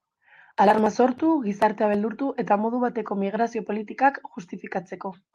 Alarma sortu, gizartea beldurtu, eta modu bateko migrazio politikak justifikatzeko.